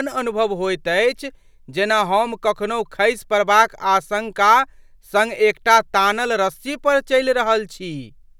अनुभव होइत अछि जेना हम कखनहु खसि पड़बाक आशंका सङ्ग एकटा तानल रस्सी पर चलि रहल छी।